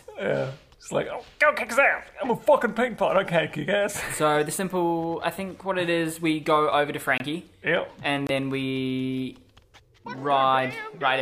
yeah. It's like, oh, go kick his ass. I'm a fucking paint pot. Okay, kick ass. So the simple, I think what it is, we go over to Frankie. Yep. And then we ride, ride